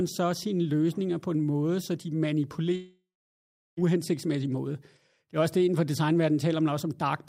så sine løsninger på en måde, så de manipulerer uhensigtsmæssig måde. Det er også det, inden for designverdenen taler man også om dark